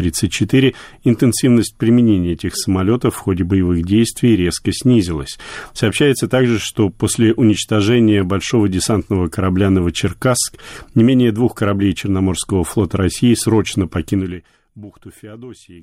Су-34 интенсивность применения этих самолетов в ходе боевых действий резко снизилась. Сообщается также, что после уничтожения большого десантного корабля «Новочеркасск» не менее двух кораблей Черноморского флота России срочно покинули бухту Феодосии,